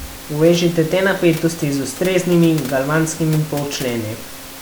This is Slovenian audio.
Povežite te napetosti z ustreznim galvanskimi polčleni.